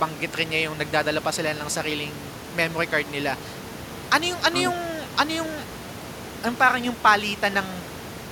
nabanggit rin niya yung nagdadala pa sila ng sariling memory card nila. Ano yung, ano mm. yung, mm-hmm. ano yung, ang parang yung palitan ng